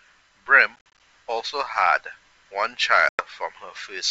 Brim also had one child from her first